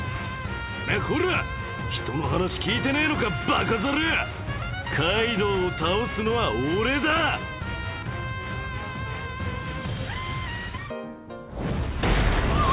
オこら人の話聞いてねえのかバカザルカイドウを倒すのは俺だ